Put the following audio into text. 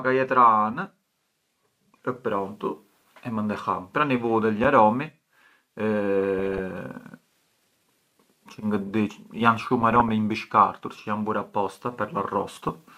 ka jetra anë ë prontu e mënd e ha, pran i vu degli aromi çë janë shumë aromi mbishkartur çë jan burë apposta per l’arrostu,